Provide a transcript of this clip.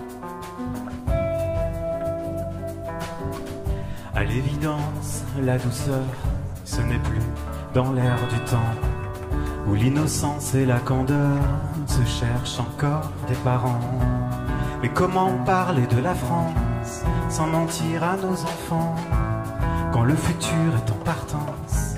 À l'évidence, la douceur, ce n'est plus dans l'air du temps où l'innocence et la candeur se cherchent encore des parents. Mais comment parler de la France sans mentir à nos enfants quand le futur est en partance